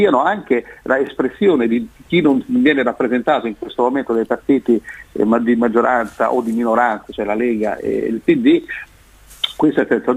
siano anche la espressione di chi non viene rappresentato in questo momento dai partiti eh, di maggioranza o di minoranza, cioè la Lega e il PD, questo è senza